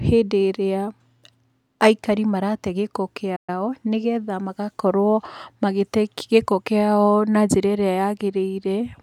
hĩndĩ ĩrĩa aikari marate gĩko kĩao nĩgetha magakorwo magĩte gĩko kĩao na njĩra ĩrĩa yagĩrĩire,